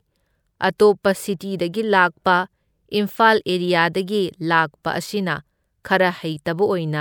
ꯑꯇꯣꯞꯄ ꯁꯤꯇꯤꯗꯒꯤ ꯂꯥꯛꯄ ꯏꯝꯐꯥꯜ ꯑꯦꯔꯤꯌꯥꯗꯒꯤ ꯂꯥꯛꯄ ꯑꯁꯤꯅ ꯈꯔ ꯍꯩꯇꯕ ꯑꯣꯏꯅ